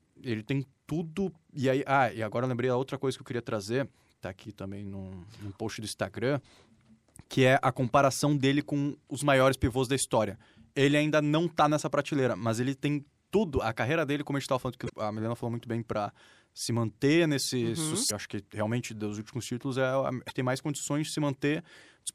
ele tem tudo. E aí, ah, e agora lembrei a outra coisa que eu queria trazer, tá aqui também num, num post do Instagram, que é a comparação dele com os maiores pivôs da história. Ele ainda não tá nessa prateleira, mas ele tem tudo, a carreira dele, como a gente estava falando, que o a Milena falou muito bem, para se manter nesse uhum. sucesso, eu acho que realmente dos últimos títulos é a, que tem mais condições de se manter